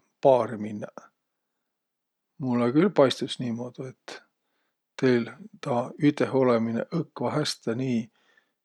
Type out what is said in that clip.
paari minnäq. Mullõ külh paistus niimuudu, et teil taa üteholõminõ õkva häste nii